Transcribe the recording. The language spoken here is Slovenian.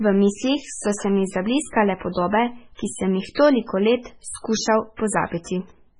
V mislih so se mi zabliskale podobe, ki sem jih toliko let skušal pozabiti.